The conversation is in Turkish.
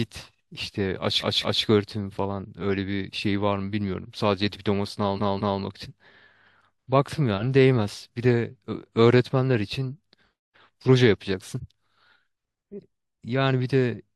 git işte açık öğretim falan öyle bir şey var mı bilmiyorum. Sadece diplomasını almak için. Baktım yani değmez. Bir de ö- öğretmenler için proje yapacaksın. Yani bir de